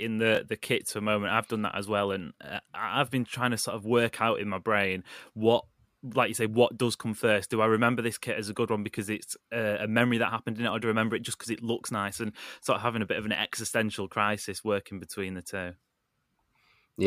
the the kit to a moment, I've done that as well, and uh, I've been trying to sort of work out in my brain what like you say, what does come first? Do I remember this kit as a good one because it's uh, a memory that happened in it, or do I remember it just because it looks nice? And sort of having a bit of an existential crisis working between the two.